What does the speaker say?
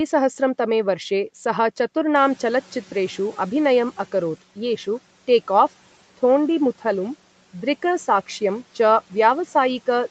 द्विसहस्रं तमे वर्षे सः चतुर्णां चलच्चित्रेषु अभिनयम् अकरोत् येषु टेक् ऑफ्, थोण्डिमुथलुम द्रिकसाक्ष्यम् च व्यावसायिक